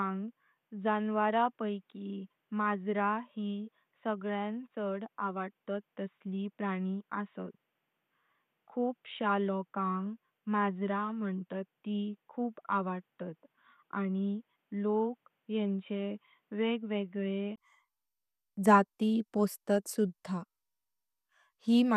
जन्वरा पाईकी मांजरा यी सगळ्यान चड आवडतात तसली प्राणी अस्तात। खूपश्या लोकांग मांजरा म्हणतात ती खूप आवडतात आणि लोक येंच्या वेगवेग जाती पोष्टत सुधा। यी